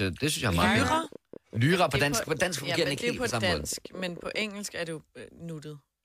jeg, det synes jeg er meget Lyra? Lyra på dansk, på dansk fungerer ja, den ikke helt på samme dansk, måde. men på engelsk er det jo øh, nuttet.